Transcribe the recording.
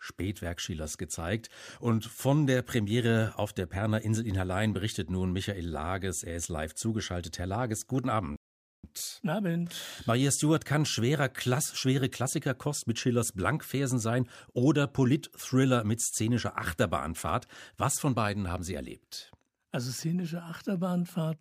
Spätwerk Schillers gezeigt. Und von der Premiere auf der Perner Insel in Hallein berichtet nun Michael Lages. Er ist live zugeschaltet. Herr Lages, guten Abend. Guten Abend. Maria Stewart kann schwerer Klass, schwere Klassikerkost mit Schillers Blankfersen sein oder Polit-Thriller Thriller mit szenischer Achterbahnfahrt. Was von beiden haben Sie erlebt? Also szenische Achterbahnfahrt